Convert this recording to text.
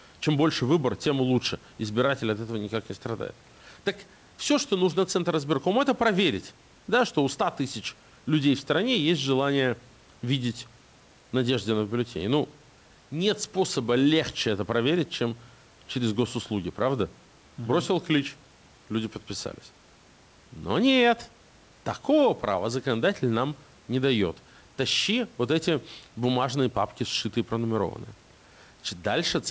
чем больше выбор, тем лучше. Избиратель от этого никак не страдает. Так все, что нужно Центр избиркому, это проверить, да, что у 100 тысяч людей в стране есть желание видеть Надеждина в бюллетене. Ну, нет способа легче это проверить, чем через госуслуги, правда? Бросил клич, Люди подписались. Но нет, такого права законодатель нам не дает. Тащи вот эти бумажные папки, сшитые, пронумерованные. Значит, дальше